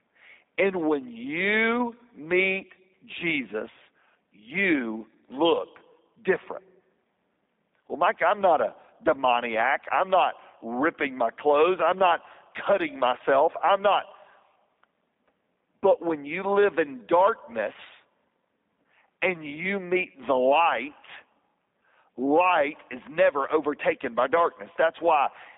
And when you meet Jesus, you look different. Well, Mike, I'm not a demoniac. I'm not ripping my clothes. I'm not cutting myself. I'm not. But when you live in darkness and you meet the light, light is never overtaken by darkness. That's why